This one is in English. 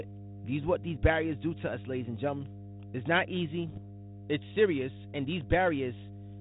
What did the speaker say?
it. These what these barriers do to us, ladies and gentlemen. It's not easy. It's serious, and these barriers